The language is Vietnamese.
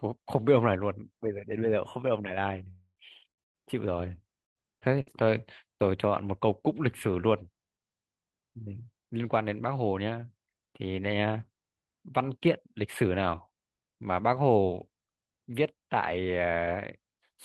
không, không biết ông này luôn bây giờ đến bây giờ cũng không biết ông này là ai chịu rồi thế tôi tôi chọn một câu cũng lịch sử luôn Ừ, liên quan đến Bác Hồ nhá thì nè văn kiện lịch sử nào mà Bác Hồ viết tại uh,